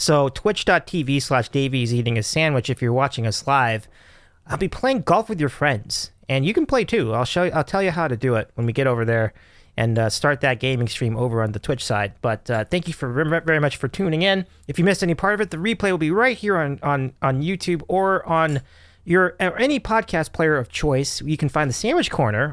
So twitch.tv slash Davies eating a sandwich if you're watching us live. I'll be playing golf with your friends, and you can play too. I'll show you, I'll tell you how to do it when we get over there and uh, start that gaming stream over on the Twitch side. But uh, thank you for very much for tuning in. If you missed any part of it, the replay will be right here on on on YouTube or on your or uh, any podcast player of choice. You can find the Sandwich Corner,